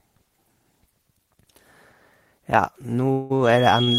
Ja, nå er det endelig sommer.